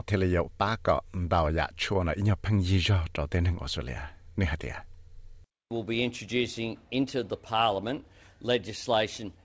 te le yếu pa ko dao ya chuo na inyo phăng yi jo cho tên nang australia ne hạt tia will be introducing into the parliament legislation